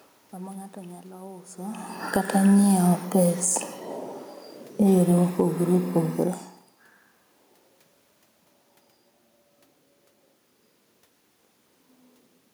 kama ng'ato nyalo uso kata ngiew pes eyore ma opogore opogore